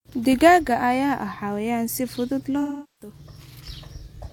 Digaagga ayaa ah xayawaan si fudud loo